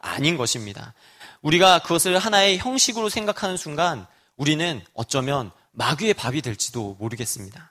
아닌 것입니다. 우리가 그것을 하나의 형식으로 생각하는 순간 우리는 어쩌면 마귀의 밥이 될지도 모르겠습니다.